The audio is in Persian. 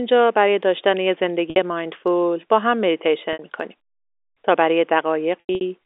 اینجا برای داشتن یه زندگی مایندفول با هم مدیتیشن میکنیم تا برای دقایقی